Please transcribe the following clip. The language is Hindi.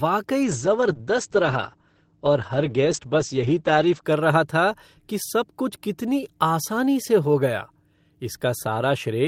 वाकई ज़बरदस्त रहा और हर गेस्ट बस यही तारीफ कर रहा था कि सब कुछ कितनी आसानी से हो गया, इसका सारा श्रेय